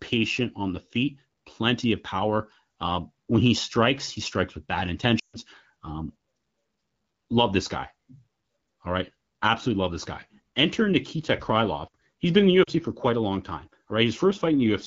patient on the feet, plenty of power. Um, when he strikes, he strikes with bad intentions. Um, love this guy. All right. Absolutely love this guy. Enter Nikita Krylov, He's been in the UFC for quite a long time. All right, his first fight in the UFC